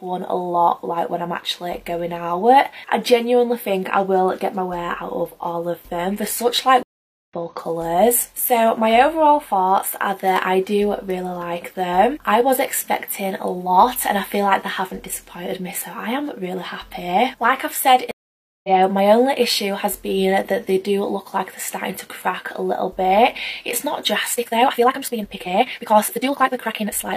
one a lot like when I'm actually going out. I genuinely think I will get my wear out of all of them. They're such like wearable colours. So my overall thoughts are that I do really like them. I was expecting a lot and I feel like they haven't disappointed me so I am really happy. Like I've said in video my only issue has been that they do look like they're starting to crack a little bit. It's not drastic though. I feel like I'm just being picky because they do look like they're cracking slightly